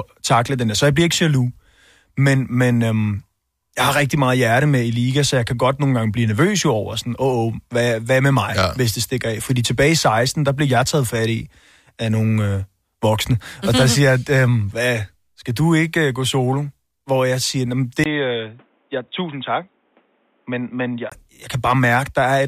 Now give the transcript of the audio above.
takle den der. Så jeg bliver ikke jaloux. Men, men øhm, jeg har rigtig meget hjerte med i liga, så jeg kan godt nogle gange blive nervøs jo over sådan, åh, oh, oh, hvad, hvad med mig, ja. hvis det stikker af? Fordi tilbage i 16, der blev jeg taget fat i af nogle øh, voksne. Og der mhm. siger at, øhm, hvad, skal du ikke øh, gå solo? Hvor jeg siger, det, øh, ja, tusind tak, men, men jeg, jeg kan bare mærke, der er et